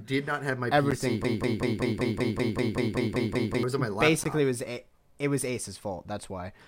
did not have my everything PC. was on my laptop. Basically, it was a, it was Ace's fault. That's why.